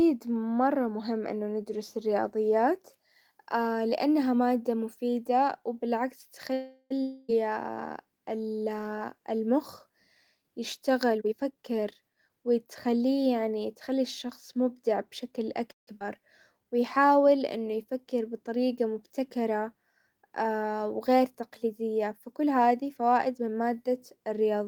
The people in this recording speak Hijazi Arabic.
مرة مهم انه ندرس الرياظيات، لانها مادة مفيدة وبالعكس تخلي المخ يشتغل ويفكر ، وتخليه- يعني تخلي الشخص مبدع بشكل الاكبر، ويحاول انه يفكر بطريقة مبتكرة وغير تقليدية، فكل هذي فوائد من مادة الرياظيات.